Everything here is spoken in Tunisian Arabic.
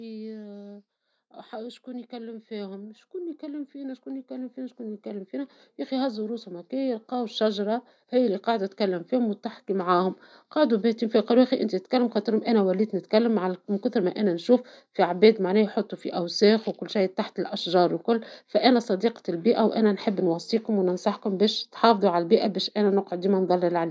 في شكون يكلم فيهم ،شكون يكلم فينا ، شكون يكلم فينا ،يخي هزو روسهم هكايا لقاة شجرة هي لي قاعدة تكلم فيهم وتحكي معاهم ، قعدو يكلموا فيها قالولها أنتي تتكلم ، قالتلهم أنا وليت نتكلم من كثر أنا ونشوف في عباد يحطوا أوساخ وكل شي تحت الأشجار ، فأنا صديقة البيئة ، وأنا نحب نوصيكم وننصحكم باش تحافظوا على البيئة ، باش أنا نقعد ديما نضلل